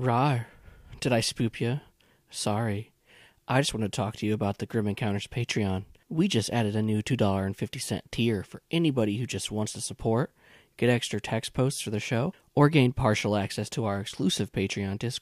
Rar, did I spoop you? Sorry. I just want to talk to you about the Grim Encounters Patreon. We just added a new $2.50 tier for anybody who just wants to support, get extra text posts for the show, or gain partial access to our exclusive Patreon Discord.